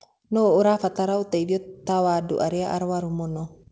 Nũũ ũrabatara ũteithio ta wa andũ arĩa andũ arĩa arũaru mũno?